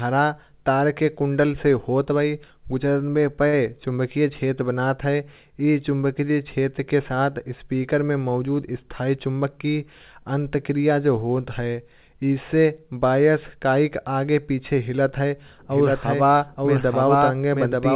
धारा तार के कुण्डल से गुजरने पर चुम्बकीय क्षेत्र बनता है। ये चुम्बकीय क्षेत्र स्पीकर में मौजूद स्थायी चुम्बक के साथ अंतरक्रिया करता है। जिससे वॉइस कुण्डली आगे पीछे हिलता है और हवा में दबाव तरंगें बनती हैं।